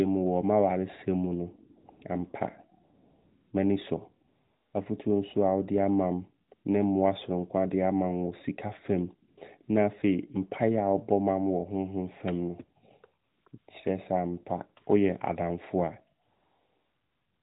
mu, wɔɔ m'awaresɛm mu. Ampa m'ani sɔ. Afoutuo nso a wode amam ne mmoa sononko a wode amam wɔsika fam. Na afei mpayɛɛ a wobɔ mam wɔ honhom fam. Kyerɛ sɛ ampa woyɛ adamfoɔ a